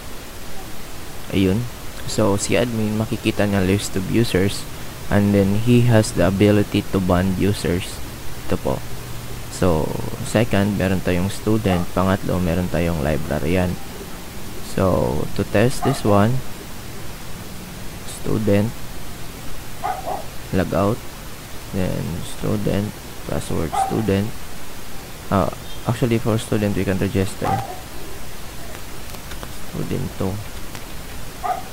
123 ayun so si admin makikita niya list of users and then he has the ability to ban users ito po so second meron tayong student pangatlo meron tayong librarian so to test this one student logout then student password student uh, actually for student we can register student to